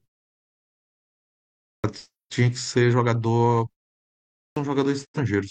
cara, t- tinha que ser jogador, tinha um jogador estrangeiro,